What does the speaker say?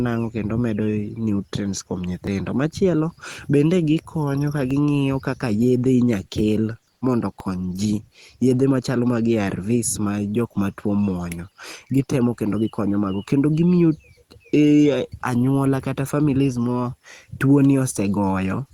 nang'o kendo medo nutrients kuom nyithindo. Machielo bende gikonyo ka ging'iyo kaka yedhe inyakel mondo okony ji. Yedhe machalo mag ARVs ma jokma tuo muonyo. Gitemo kendo gikonyo mago kendo gimiyo anyuola kata families ma twoni osegoyo